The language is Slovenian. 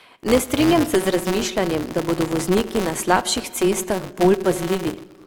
Ne strinjam se z razmišljanjem, da bodo vozniki na slabših cestah bolj pazljivi.